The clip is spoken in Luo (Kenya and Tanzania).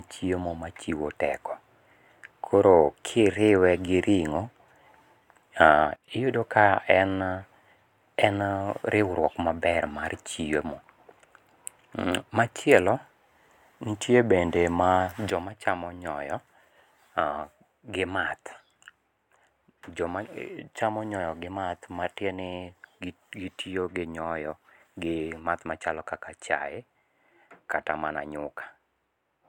chiemo machiwo teko. Koro kiriwe gi ringó, iyudo ka en en riwruok maber mar chiemo. Machielo, nitie bende ma joma chamo nyoyo, gi math. Joma chamo nyoyo gi math, matiende ni gitiyo gi nyoyo gi math machalo kaka chae, kata mana nyuka.